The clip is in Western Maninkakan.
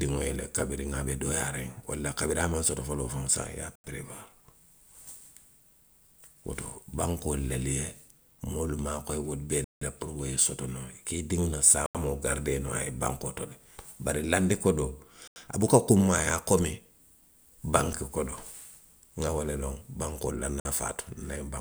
diŋo ye le kabiriŋ a be dooyaariŋ, walla kabiriŋ a maŋ soto foloo faŋ i se a je i ye a perewuwaari. Woto bankoo lelu ye moolu maakoyi wolu bee la puru wo ye soto noo, ka i diŋo la saamoo garidee noo a ye bankoo to de. bari laandi kodoo. a buka kunmaayaa komi, banki kodoo. Nŋa wo le loŋ bankoolu la nafaa to nna ňiŋ